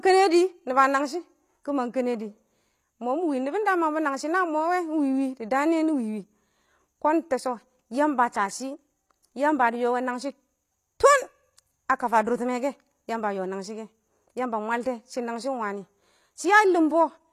nɪba nangshɪ kɪ mang kɛnɛdɪ ɪng mɔ mɪ wɪ, nɪbʊnda a mangbɔ nangshɪ wɛ ɪng wɪ wɪ dɪ daan nɪyɛ nɪ wɪwɪ, kɔn tɛshɔ yamba a sha shɪ yamba dɪ yɔ wɛ nangshɪ tʊn a tun a kafa durtɪmɛ kɛ a yɔ nang shɪ kɛ. yamba mwaltɛ shɪ nangshɪ ɪng wanɪ. Shɪ a lɪmbɔ